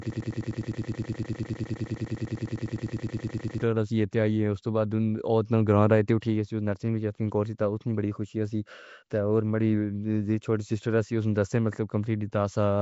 سسٹر سی ہے یہاں سے بعد میں گھر آیا تھا کہ وہ بھی خوشی تھی اور میری چھوٹی سسٹر ہے جی اس نے کہا کہ اسے بڑی خوشی ہے تاکہ وہ مت بولی جی چھوٹی سسٹر ہے جی اسے مطلب کمپلیٹ تھا سا